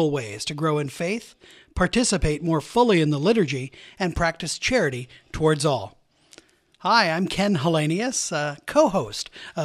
ways to grow in faith, participate more fully in the liturgy, and practice charity towards all. Hi, I'm Ken Hellenius, co host